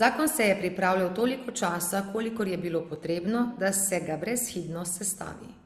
Zakon se je pripravljal toliko časa, kolikor je bilo potrebno, da se ga brezhibno sestavi.